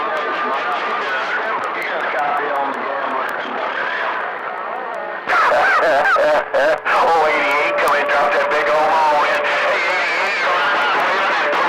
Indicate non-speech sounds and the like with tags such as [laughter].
[laughs] oh, 88, come and drop that big old ball in. Hey,